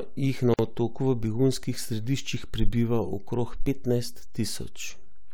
jih na otoku v begunskih središčih prebiva okrog petnajst tisoč.